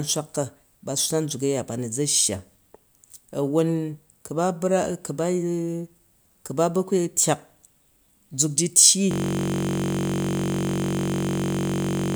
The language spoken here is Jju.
surak ka ba swraan ʒuk aya ba nu əa shya awwon ku ba bra, ku bel bu ba bu ku tyak ʒuk ji tyyi nu